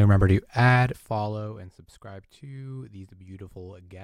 remember to add, follow, and subscribe to these beautiful